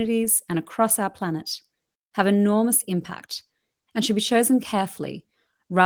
communities, and across our planet have enormous impact and should be chosen carefully